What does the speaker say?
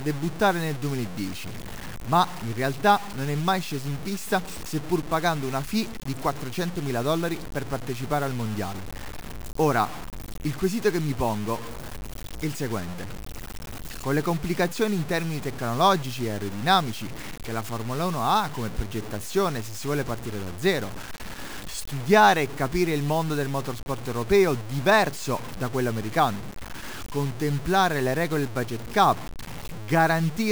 debuttare nel 2010, ma in realtà non è mai scesa in pista seppur pagando una fee di 400.000 dollari per partecipare al mondiale Ora, il quesito che mi pongo è il seguente. Con le complicazioni in termini tecnologici e aerodinamici che la Formula 1 ha come progettazione se si vuole partire da zero, studiare e capire il mondo del motorsport europeo diverso da quello americano, contemplare le regole del budget cap, garantire